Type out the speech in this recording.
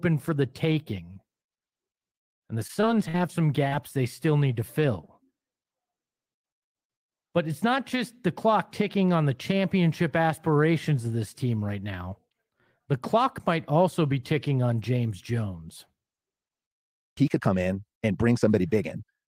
for the taking. And the Suns have some gaps they still need to fill. But it's not just the clock ticking on the championship aspirations of this team right now. The clock might also be ticking on James Jones he could come in and bring somebody big in